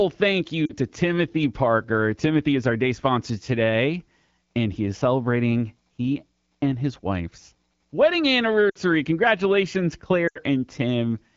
thank you to Timothy Parker. Timothy is our day sponsor today, and he is celebrating he and his wife's wedding anniversary. Congratulations, Claire and Tim.